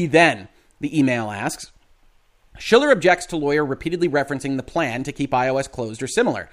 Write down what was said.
then? The email asks. Schiller objects to Lawyer repeatedly referencing the plan to keep iOS closed or similar.